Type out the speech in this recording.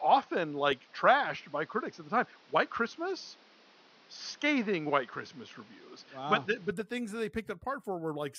often like trashed by critics at the time. White Christmas, scathing White Christmas reviews, wow. but the, but the things that they picked apart for were like